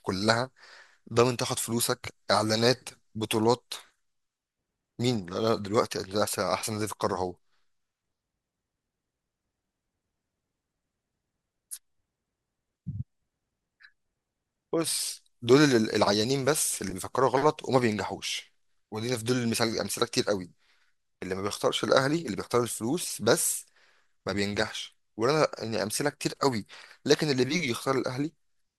كلها ضامن تاخد فلوسك اعلانات بطولات مين لا لا دلوقتي ده احسن أحسن نادي في القاره هو بص دول ال- العيانين بس اللي بيفكروا غلط وما بينجحوش ودينا في دول المثال امثله كتير قوي اللي ما بيختارش الاهلي اللي بيختار الفلوس بس ما بينجحش وانا يعني امثله كتير قوي لكن اللي بيجي يختار الاهلي